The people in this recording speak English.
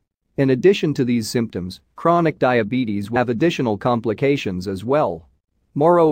In addition to these symptoms, chronic diabetes have additional complications as well. Moreover,